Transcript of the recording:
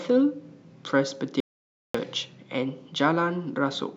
Presbyterian Church and Jalan Rasok